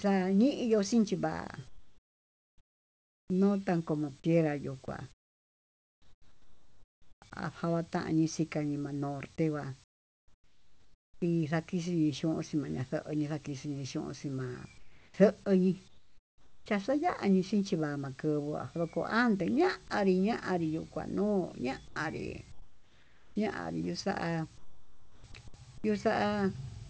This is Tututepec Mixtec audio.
xanillo chínchí va'á, no tan como quiera yo kuá anjotanixi kani ma'a norte va'á inxa kixhi ni xonxhí xamaxa ixakixhí nixho'on xhii ma'á, xo'oñi naxayani xinchiya makovo'o hua já huanté ñanri ñanrí nuu kuá nuu ñanrí ñanrí ñuu xa'a ñuu xa'a